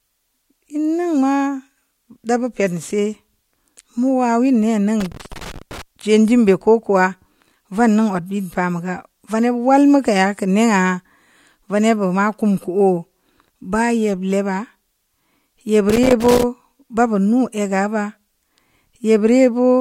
tu nuŋ ma dabu pain se’ muwa wuŋ ne’ nun jen dun be’ ko kowa vannuŋ odd bin pa muga vaneb wal muka'a ya kən ne'ah vaneb buma kum ku'o ba ye'b le'a ba ye’ burii bu ba bunŋ a ga ba ye’ burii bo'o